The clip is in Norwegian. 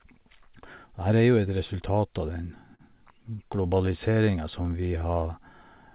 Det her er jo et resultat av den globaliseringen som vi har